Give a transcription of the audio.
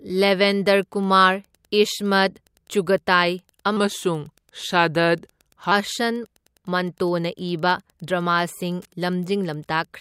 Lavender Kumar, Ismat Chughtai ꯑꯃꯁꯨꯡ ꯁꯥꯗꯠ ꯍꯁꯟ ꯃꯟꯇꯣꯅ ꯏꯕ ꯗ꯭꯭ꯔꯃꯥꯁꯤꯡ ꯂꯝꯖꯤꯡ ꯂꯝꯇꯥꯛꯈ꯭ꯔꯦ꯫